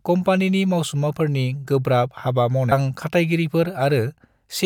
कम्पानिनि मावसुमाफोरनि गोब्राब हाबा मावनायखौ रां खाथायगिरिफोर आरो